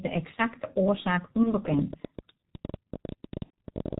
de eksakte oarsaak ûnbekend.